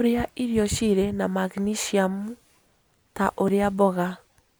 Kũrĩa irio cirĩ na maginesiamu, ta ũrĩa mboga